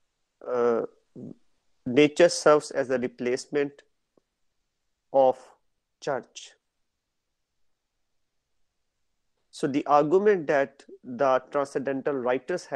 uh, nature serves as a replacement of church so the argument that the transcendental writers